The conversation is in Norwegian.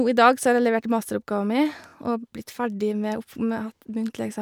i dag så har jeg levert masteroppgava mi, og blitt ferdig med opp med hatt muntlig